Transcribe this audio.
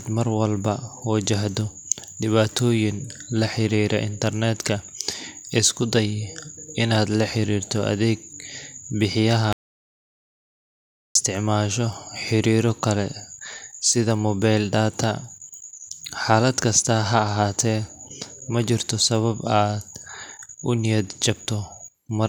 mar walba wajahdo dhibaatooyin la xiriira internet-ka, isku day inaad la xiriirto adeeg bixiyahaaga, isticmaasho xiriirro kale sida mobile data. Xaalad kasta ha ahaatee, ma jirto sabab aad u niyad jabto